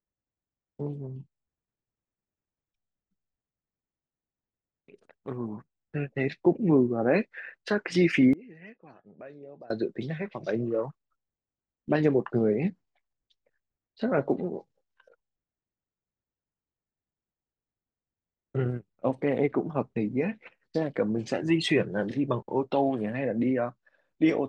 Ừ, ừ, thế thế cũng ngừ rồi đấy. Chắc chi phí thì hết khoảng bao nhiêu? Bà dự tính là hết khoảng bao nhiêu? Bao nhiêu một người ấy? Chắc là cũng Ừ, ok, ấy cũng hợp lý nhé. Thế là cả mình sẽ di chuyển là đi bằng ô tô nhỉ hay là đi ờ, đi ô,